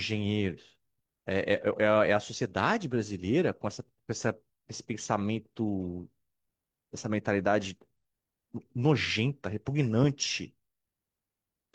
engenheiros. É, é- é é a é a sociedade brasileira com essa, com essa- esse pensamento, essa mentalidade nojenta, repugnante